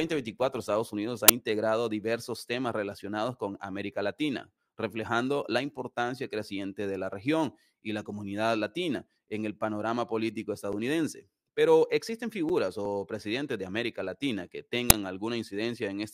2024, Estados Unidos ha integrado diversos temas relacionados con América Latina, reflejando la importancia creciente de la región y la comunidad latina en el panorama político estadounidense. Pero existen figuras o presidentes de América Latina que tengan alguna incidencia en este